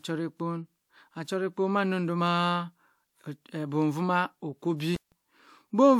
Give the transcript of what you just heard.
achoreykpon achorey mando do ma bom wuma oko bie bom